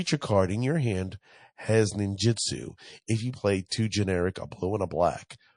creature card in your hand has ninjutsu if you play two generic, a blue and a black.